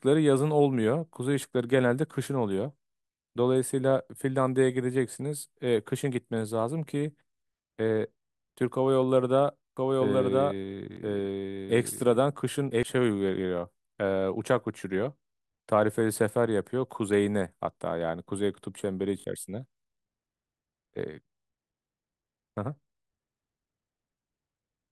ışıkları yazın olmuyor. Kuzey ışıkları genelde kışın oluyor. Dolayısıyla Finlandiya'ya gideceksiniz. E, kışın gitmeniz lazım ki e, Türk Hava Yolları da e, ekstradan kışın şey uyguluyor. e, uçak uçuruyor. Tarifeli sefer yapıyor kuzeyine hatta yani kuzey kutup çemberi içerisine. E, aha,